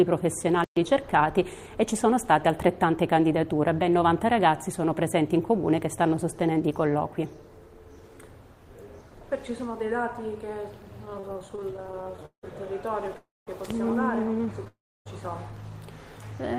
professionali ricercati e ci sono state altrettante candidature, ben 90 ragazzi sono presenti in comune che stanno sostenendo i colloqui. ci sono dei dati che, so, sul, sul, territorio che possiamo mm. dare, se ci sono. Eh,